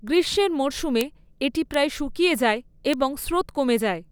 গ্রীষ্মের মরসুমে এটি প্রায় শুকিয়ে যায় এবং স্রোত কমে যায়।